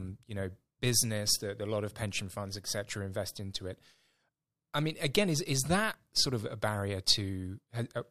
you know business that a lot of pension funds etc invest into it i mean again is is that sort of a barrier to uh,